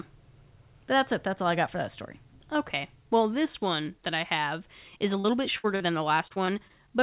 But that's it. That's all I got for that story. Okay. Well, this one that I have is a little bit shorter than the last one, but